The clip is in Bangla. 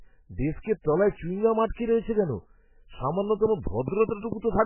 ডেস্কের তলায় চুইংগাম আটকে রয়েছে কেন? সামান্যতম ভদ্রতাটুকু তো